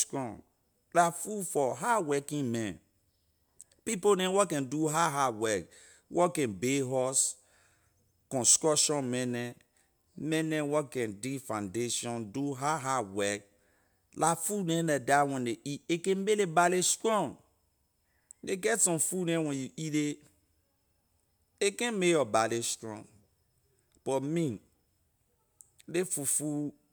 strong la food for hard working man people neh wor can do hard hard work wor can bay house construction man neh man neh where can dig foundation do hard hard work la food neh like that when ley eat a can make ley body strong ley get some food neh when you eat ley a can’t make your body strong but me ley fufu